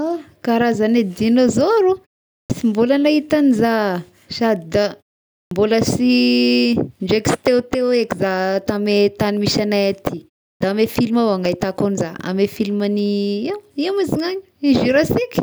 Karazagne dinôzôro oh, sy mbola nahita anza, sady da mbola sy ndraiky sy teoteo eky zah tamy eh tagny misy agnay aty, da amy film ao ahitako za, amy film an'i, ia ia mo zy nagny i jurasic.